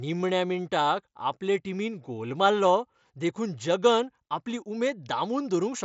निमण्या मिनटाक आपले टिमीन गोल मारलो देखून जगन आपली उमेद दामून धरुंक